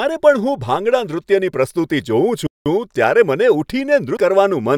જ્યારે પણ હું ભાંગડા નૃત્યની પ્રસ્તુતિ જોઉં છું, ત્યારે મને ઊઠીને નૃત્ય કરવાનું